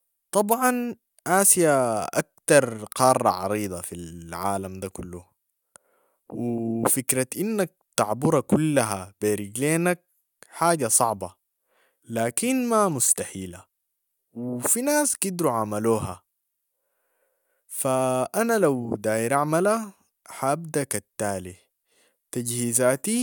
طبعاً آسيا أكتر قارة عريضة في العالم دا كلو و فكرة إنك تعبر كلها بي ريجلينك حاجة صعبة لكن ما مستحيلة و في ناس قدروا عملوها، فأنا لو داير اعملها حابد كالتالي تجهيزاتي